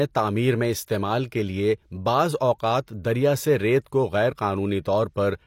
تعمیر میں استعمال کے لیے بعض اوقات دریا سے ریت کو غیر قانونی طور پر